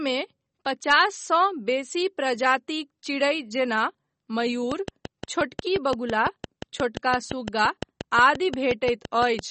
पचाससँ बेसी प्रजातिक चिड़ै जेना मयूर, छोटकी बगुला, छोटका सुग्गा आदि भेटैत अछि।